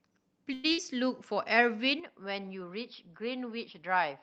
please look for Ervin when you reach Greenwich Drive